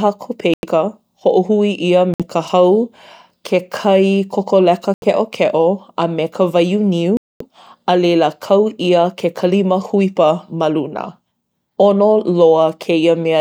kopeika, hoʻohui ʻia me ka hau, ke kai kokoleka keʻokeʻo a me ka waiū niu. A laila kau ʻia ke kalima huipa ma luna. ʻOno loa kēia mea